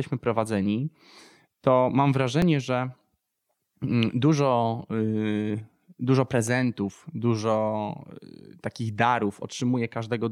prowadzeni to mam wrażenie, że mm, dużo, y, dużo prezentów, dużo y, takich darów otrzymuję każdego